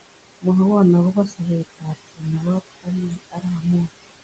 Mwawon ago po sobetap keny ne po daniel arap moi